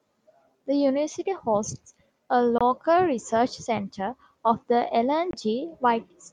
The university hosts a local research centre of the Ellen G. White